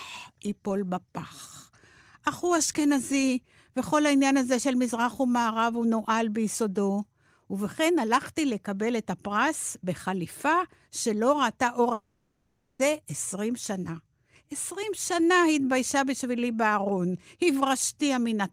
ייפול בפח. אך הוא אשכנזי, וכל העניין הזה של מזרח ומערב הוא נואל ביסודו. ובכן הלכתי לקבל את הפרס בחליפה שלא ראתה אור מזה 20 שנה. 20 שנה התביישה בשבילי בארון, הברשתיה מן